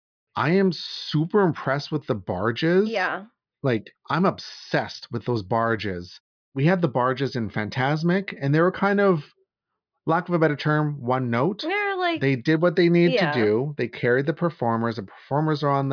I am super impressed with the barges. Yeah. Like, I'm obsessed with those barges. We had the barges in Fantasmic, and they were kind of, lack of a better term, one note. They're like, they did what they need yeah. to do. They carried the performers, the performers are on